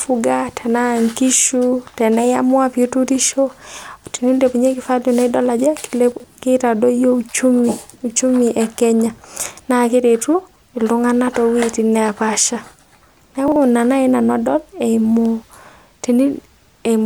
ifuga, tenaa nkishu, tenaa iamua pee iturisho, teneilepunyeki value naa idol ajo kitadoyio uchumi e Kenya naa keretu iltung'anak too wueitin neepaasha. Neeku ina naai nanu adol eimu